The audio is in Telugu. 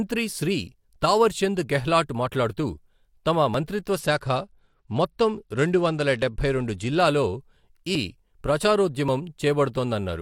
మంత్రి శ్రీ తావర్చంద్ గెహ్లాట్ మాట్లాడుతూ, తమ మంత్రిత్వశాఖ మొత్తం రెండు వందల డబ్బై రెండు జిల్లాలో ఈ ప్రచారోద్యమం చేబడుతోందన్నారు.